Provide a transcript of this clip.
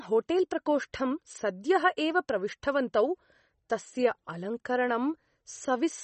होटेल्प्रकोष्ठं सद्यः एव प्रविष्टवन्तौ तस्य अलङ्करणं